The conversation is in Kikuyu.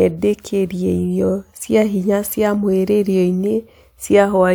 kunyendekiaĩrĩo cĩa hinya cĩa mwiriĩrĩo-ĩnĩ cĩa